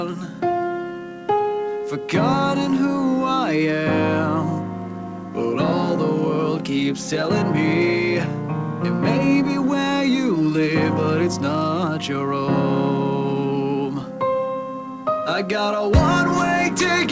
Forgotten who I am But all the world keeps telling me It may be where you live But it's not your home. I got a one-way ticket